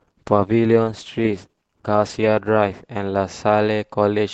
Pavilion Streets Cassia Drive and Lasalle College